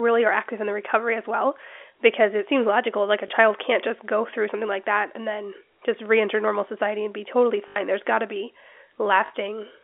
really are active in the recovery as well, because it seems logical. Like a child can't just go through something like that and then just re enter normal society and be totally fine. There's got to be lasting,